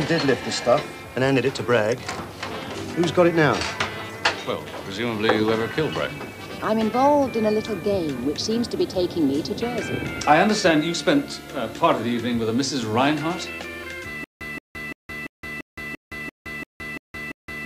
did lift the stuff and handed it to Bragg. Who's got it now? Well, presumably whoever killed Bragg. I'm involved in a little game which seems to be taking me to Jersey. I understand you spent uh, part of the evening with a Mrs. Reinhardt? she